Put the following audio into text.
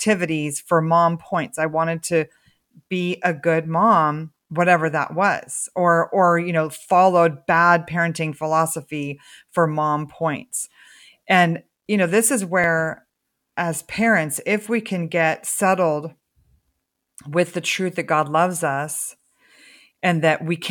activities for mom points. I wanted to be a good mom whatever that was or or you know followed bad parenting philosophy for mom points and you know this is where as parents if we can get settled with the truth that God loves us and that we